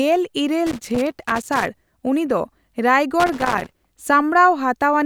ᱜᱮᱞ ᱤᱨᱟᱹᱞ ᱡᱷᱮᱴᱼᱟᱥᱟᱲ ᱩᱱᱤ ᱫᱚ ᱨᱟᱭᱜᱚᱲ ᱜᱟᱲ ᱥᱟᱢᱵᱽᱲᱟᱣ ᱦᱟᱛᱟᱣ